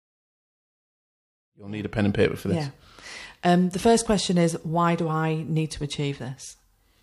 pull over, get a pen and paper. You'll need a pen and paper for this. Yeah. Um, the first question is why do I need to achieve this?